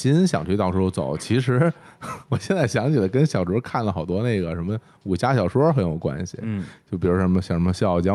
心，想去到处走。其实 我现在想起来，跟小时候看了好多那个什么武侠小说很有关系。嗯，就比如什么像什么《笑傲江